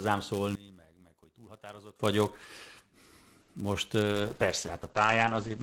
hozzám szólni, meg, meg hogy túlhatározott vagyok. Most persze, hát a pályán azért